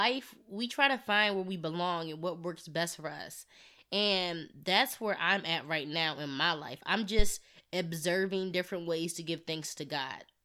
life, we try to find where we belong and what works best for us. And that's where I'm at right now in my life. I'm just observing different ways to give thanks to God.